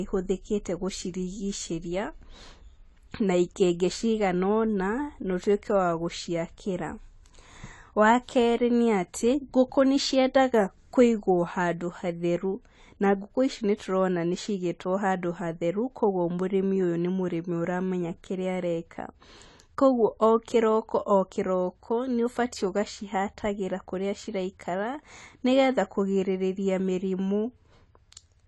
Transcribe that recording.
ĩhũthĩkĩte gĩcirigicĩria, na ikĩngĩ cigana ũna na ũtuĩke wa gũciakĩra. Wakerĩ nĩ atĩ ngũkũ nĩ ciendaga kũigwo handũ hatheru, na ngũkũ ici nĩ tũrona nĩ cigĩtwo handũ hatheru kuũguo mũrĩmi ũyũ nĩ mũrĩmi ũramenya kĩrĩa areka. Kuũguo o kiroko o kĩroko nĩ ũbatiĩ ũgaciharatĩra kũrĩa ciraikara nĩ getha kũgirĩrĩria mĩrimũ